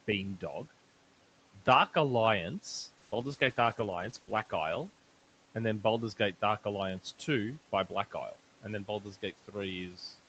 Beamdog. Dark Alliance, Baldur's Gate Dark Alliance, Black Isle, and then Baldur's Gate Dark Alliance 2 by Black Isle, and then Baldur's Gate 3 is